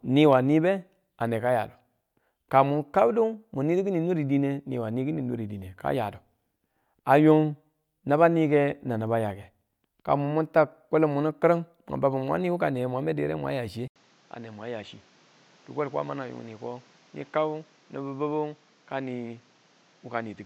niwa a nibe a neka yadu ka mun kadu mun nidu kini niri diine niwa ni kini nir diine ka yadu a yung naba nike nan naba yeki kamun tau kulin muni kiring mwan babu mwani wuka niye mwan medu yire mwan ya chiye, a ne mwan ya chi dikwal kwamanu a yungni ko ni kau nibu bibu kani wukani